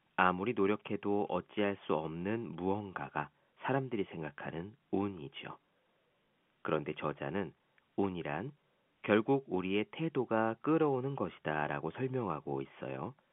아무리 노력해도 어찌할 수 없는 무언가가 사람들이 생각하는 운이죠. 그런데 저자는 운이란 결국 우리의 태도가 끌어오는 것이다 라고 설명하고 있어요.